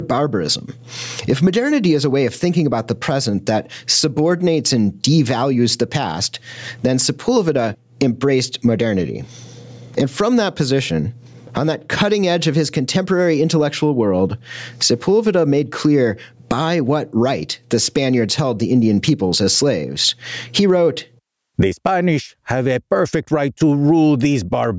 barbarism. If modernity is a way of thinking about the present that subordinates and devalues the past, then Sepulveda embraced modernity. And from that position, on that cutting edge of his contemporary intellectual world, Sepulveda made clear by what right the Spaniards held the Indian peoples as slaves. He wrote, The Spanish have a perfect right to rule these